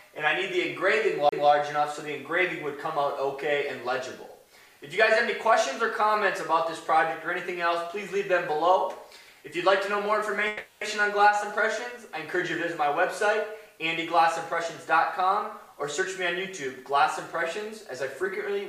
and I need the engraving large enough so the engraving would come out okay and legible. If you guys have any questions or comments about this project or anything else, please leave them below. If you'd like to know more information on glass impressions, I encourage you to visit my website, andyglassimpressions.com, or search me on YouTube, Glass Impressions, as I frequently